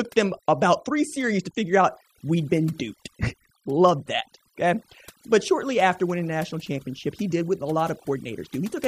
took them about three series to figure out we'd been duped. Love that. Okay. But shortly after winning national championship, he did what a lot of coordinators do. He took a